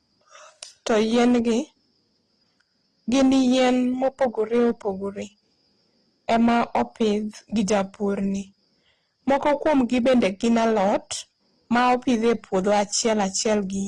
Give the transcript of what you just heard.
to yien gi, gin yien mopogore opogore ema opidh gi japur ni. Moko kuomgi bende gin alot ma opidh e puodho achiel achiel gi